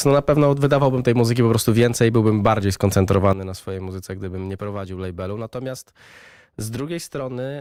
no na pewno wydawałbym tej muzyki po prostu więcej, byłbym bardziej skoncentrowany na swojej muzyce, gdybym nie prowadził labelu. Natomiast z drugiej strony